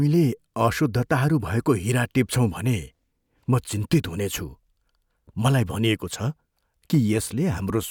हामीले अशुद्धताहरू भएको हिरा टिप्छौँ भने म चिन्तित हुनेछु। मलाई भनिएको छ कि यसले हाम्रो